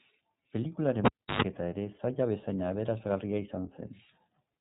Pelikularen muntaketa ere zaila bezain aberasgarria izan zen.